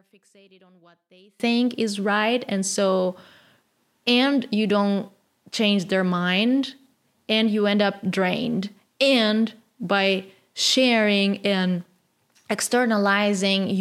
fixated on what they think is right and so and you don't change their mind and you end up drained. And by sharing and externalizing, you